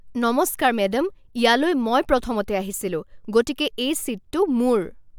নমস্কাৰ মেডাম, ইয়ালৈ মই প্ৰথমতে আহিছিলোঁ। গতিকে এই ছীটটো মোৰ।